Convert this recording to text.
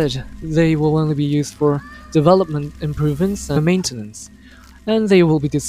They will only be used for development improvements, and maintenance, and they will be